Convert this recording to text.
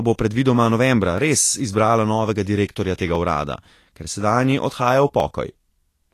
bo predvidoma novembra res izbrala novega direktorja tega urada, ker sedanji odhaja v pokoj.